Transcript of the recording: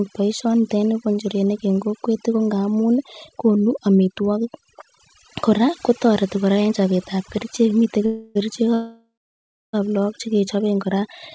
boishonitet nibo nchirenik en kokwet ko ng'amuun konuu amitwokik, kora kotoreti en chobetab kerichek, miten kerichekab look chekechoben kora